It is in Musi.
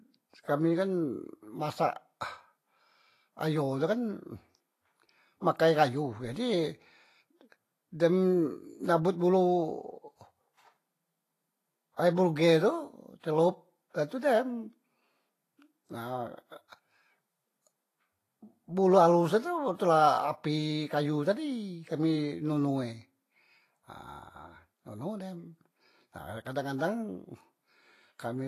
kami kan masak ayo tu kan makai kayu, jadi dem nyabot bulu ayam bruge tu celop dah tu dem, nah bulu alus e tu tu la api kayu tadi kami nunu e, nah nunu dem, nah kadang- kadang kami